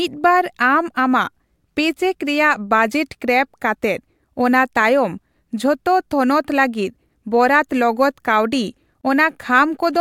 ᱢᱤᱫᱵᱟᱨ ᱟᱢ ᱟᱢᱟᱜ ᱯᱮᱼᱪᱮᱠ ᱨᱮᱭᱟᱜ ᱵᱟᱡᱮᱴ ᱠᱨᱟᱣ ᱠᱟᱛᱮᱜ ᱚᱱᱟ ᱛᱟᱭᱚᱢ ᱡᱚᱛᱚ ᱛᱷᱚᱱᱚᱛ ᱞᱟᱹᱜᱤᱫ ᱵᱚᱨᱟᱛ ᱞᱚᱜᱚᱫ ᱠᱟᱹᱣᱰᱤ ᱚᱱᱟ ᱠᱷᱟᱢ ᱠᱚ